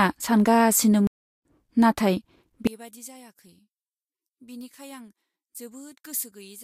सानगासिनोमोन, नाथाय बेबायदि जायाखै, बिनिखाय आं जोबोद गोसो गैयै